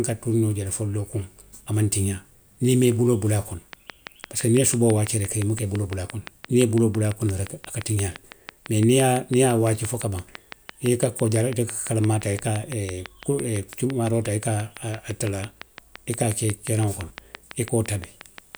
ka tunoo jee le fo lookuŋ a maw tiňaa niŋ i maŋ i buloo bula a kono. Parisiko niŋ i ye suboo waaji rek a buka i buloo bula a kono. Niŋ i ye i buloo bulaa a kono rek a ka tiňaa le. Mee niŋ i ye a waaji fo ka baŋ i ka koojaari, a ka kalamaa taa i ka cumuwaaroo taa i ka a talaa i ka a ke keeraŋo kono, i ka wo tabi.